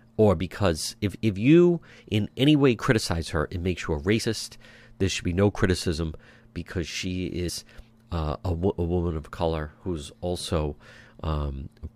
or because if if you in any way criticize her, it makes you a racist. There should be no criticism because she is uh, a, woman of color who's also um,